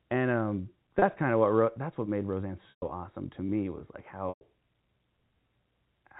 and um, that's kind of what Ro- that's what made Roseanne so awesome to me was like how